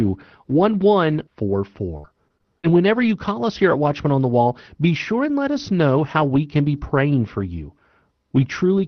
1144. And whenever you call us here at Watchman on the Wall, be sure and let us know how we can be praying for you. We truly